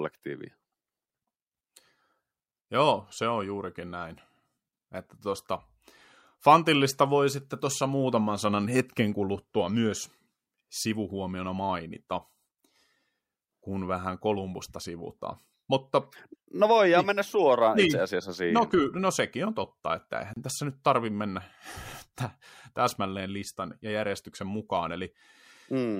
kollektiivia. Joo, se on juurikin näin. Että tosta. Fantillista voi sitten tuossa muutaman sanan hetken kuluttua myös sivuhuomiona mainita, kun vähän Kolumbusta sivutaan. Mutta, no voi niin, mennä suoraan niin, itse asiassa siihen. No kyllä, no sekin on totta, että eihän tässä nyt tarvi mennä täsmälleen listan ja järjestyksen mukaan. Eli mm.